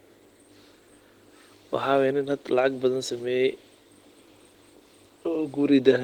waxa macqul ah hada inu lacag badan sameye oo guri dahab,